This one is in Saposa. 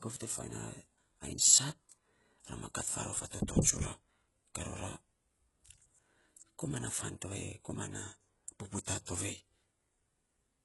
gov te fainy rara aisait, ra ma kat faarof a toto tsura, kat rora koman na fan tovei, koman na puputaa tovei